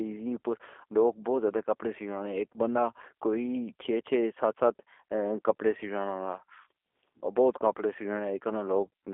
ایزی تے لوک بہوں زیادہ کپڑے سلواندے نیں۔ ہک بندہ کوئی چھے چھے، ست ست کپڑے سلواندا اے تے بہوں سارے کپڑے سلواۓ۔ ہکاں نے لوکاں